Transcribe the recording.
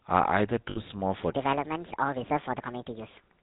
are either too small for developments or reserved for the community use